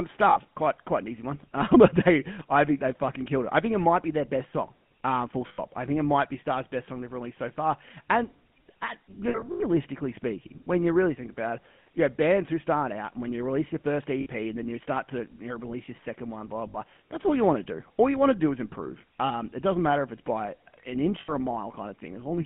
quite quite an easy one, um, but they, I think they fucking killed it. I think it might be their best song. Uh, full stop. I think it might be Starve's best song they've released so far. And at, you know, realistically speaking, when you really think about it, you know, bands who start out and when you release your first EP and then you start to you know, release your second one, blah, blah, that's all you want to do. All you want to do is improve. Um, it doesn't matter if it's by an inch a mile kind of thing, as long as